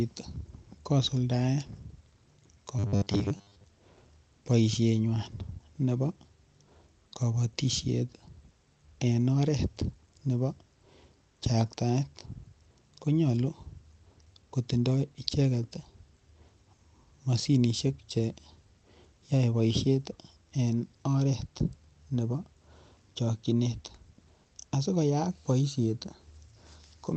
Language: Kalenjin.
kosuldaen kabatik boisienywan nebo kabatisiet en oret nebo chaktaet ko nyolu kotindoi icheget mashinisiek Che yoe boisiet en oret nebo chokyinet asi koyaak boisiet ko